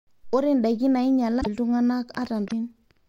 ore ndaiki naainyalate iltungana ata ntokitin